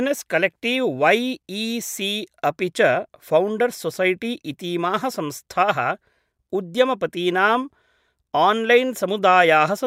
collective Y E C अपि च founders society इतीमाः संस्थाः उद्यमपतीनाम् आन्लैन्समुदायाः